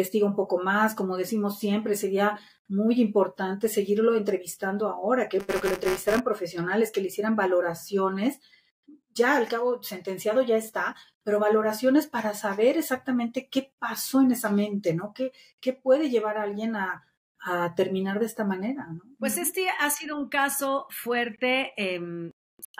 investiga un poco más, como decimos siempre, sería muy importante seguirlo entrevistando ahora, que, pero que lo entrevistaran profesionales, que le hicieran valoraciones, ya al cabo sentenciado ya está, pero valoraciones para saber exactamente qué pasó en esa mente, ¿no? ¿Qué, qué puede llevar a alguien a, a terminar de esta manera? ¿no? Pues este ha sido un caso fuerte. Eh,